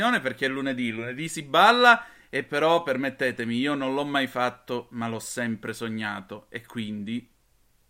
perché è lunedì, lunedì si balla e però permettetemi, io non l'ho mai fatto, ma l'ho sempre sognato e quindi